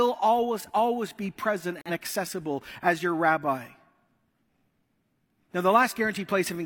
always, always be present and accessible as your rabbi. Now, the last guaranteed place of